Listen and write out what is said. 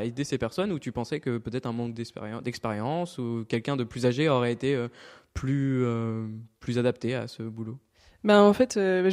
aider ces personnes ou tu pensais que peut-être un manque d'expérience ou quelqu'un de plus âgé aurait été plus, euh, plus adapté à ce boulot ben en fait, euh, ben,